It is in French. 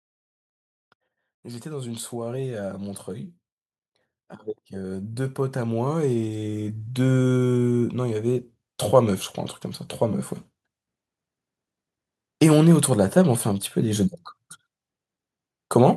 J'étais dans une soirée à Montreuil avec euh, deux potes à moi et deux... Non, il y avait trois meufs, je crois, un truc comme ça, trois meufs, ouais. Et on est autour de la table, on fait un petit peu des jeux. de- Comment?